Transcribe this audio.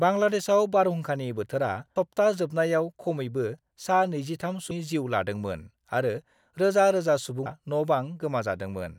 बांलादेशआव बारहुंखानि बोथोरा सप्ता जोबनायाव खमैबो सा-23 सुबुंनि जिउ लादोंमोन आरो रोजा-रोजा सुबुंफ्रा न'-बां गोमाजादोंमोन।